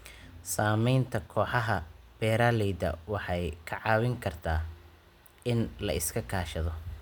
Samaynta kooxaha beeralayda waxay kaa caawin kartaa in la iska kaashado.